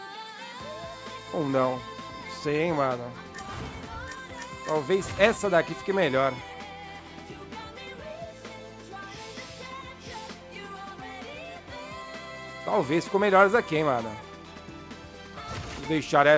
Ou não. Não sei, hein, mano. Talvez essa daqui fique melhor. Talvez ficou melhor essa aqui, hein, mano deixar